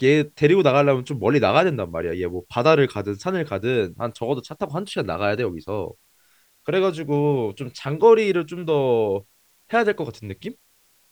얘 데리고 나가려면 좀 멀리 나가야 된단 말이야. 얘 뭐 바다를 가든 산을 가든 한 적어도 차 타고 한두 시간 나가야 돼 여기서. 그래가지고 좀 장거리를 좀 더 해야 될 것 같은 느낌?